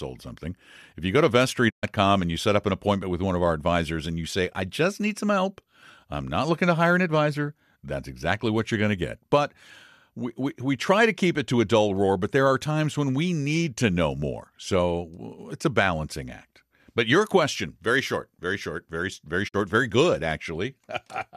sold something. If you go to vestry.com and you set up an appointment with one of our advisors and you say, I just need some help, I'm not looking to hire an advisor, that's exactly what you're going to get. But we, we, we try to keep it to a dull roar, but there are times when we need to know more. So it's a balancing act. But your question, very short, very short, very very short, very good actually.